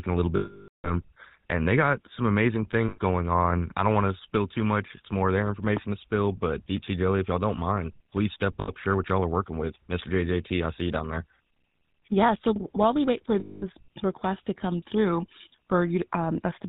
a little bit And they got some amazing things going on. I don't want to spill too much. It's more their information to spill, but Deep Sea Jelly, if y'all don't mind, please step up, share what y'all are working with. Mr. JJT, I see you down there. Yeah. So while we wait for those requests to come through for um, us to